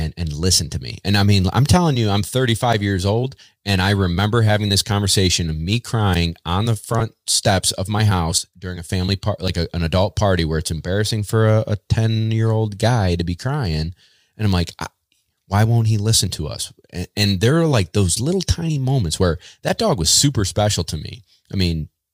and and listen to me. And I mean, I'm telling you, I'm 35 years old and I remember having this conversation of me crying on the front steps of my house during a family part like a, an adult party where it's embarrassing for a, a 10-year-old guy to be crying and I'm like, I, why won't he listen to us? And, and there are like those little tiny moments where that dog was super special to me. I mean,